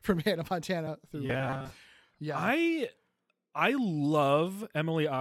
from Hannah Montana. Through yeah, her. yeah. I I love Emily